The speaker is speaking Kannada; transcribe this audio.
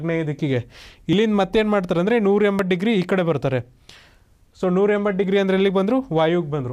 ಆಗ್ನೇಯ ದಿಕ್ಕಿಗೆ ಇಲ್ಲಿಂದ ಮತ್ತೇನು ಮಾಡ್ತಾರೆ ಅಂದರೆ ನೂರ ಎಂಬತ್ತು ಡಿಗ್ರಿ ಈ ಕಡೆ ಬರ್ತಾರೆ ಸೊ ನೂರ ಎಂಬತ್ತು ಡಿಗ್ರಿ ಅಂದರೆ ಇಲ್ಲಿಗೆ ಬಂದರು ವಾಯುಗೆ ಬಂದರು